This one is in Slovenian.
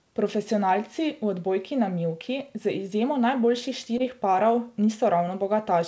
Profesionalci v odbojki na mivki z izjemo najboljših štirih parov niso ravno bogataši.